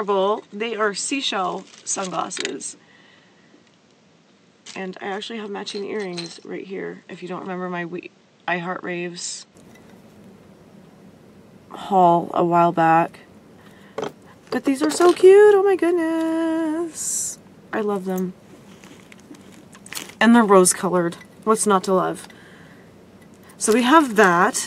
adorable. They are seashell sunglasses. And I actually have matching earrings right here. If you don't remember my we Heart Raves haul a while back. But these are so cute. Oh my goodness. I love them. And they're rose colored. What's not to love? So we have that,